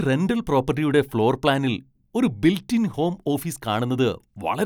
rental പ്രോപ്പട്ടിയുടെ floor പ്ലാനിൽ ഒരു ബിൽറ്റ് ഇൻ ഹോം ഓഫീസ് കാണുന്നത് വളരെ